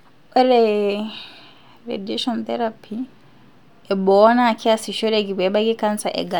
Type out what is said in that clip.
ore ration therapy eboo na kiasishoreki pebaki canser e